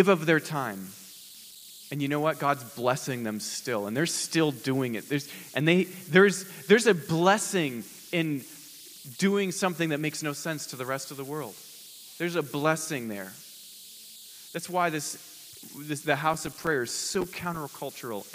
of their time. And you know what? God's blessing them still, and they're still doing it. There's, and they, there's, there's a blessing in doing something that makes no sense to the rest of the world. There's a blessing there. That's why this this, the house of prayer is so countercultural